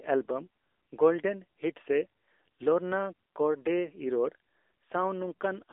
album golden hits Lorna Cordeiro ᱥᱟᱣ ᱱᱚᱝᱠᱟᱱ